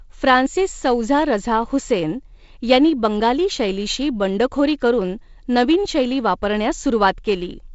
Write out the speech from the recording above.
Francis Souza Raza Husain यांनी बंगाली शैलीशी बंडखोरी करून नवीन शैली वापरण्यास सुरूवात केली.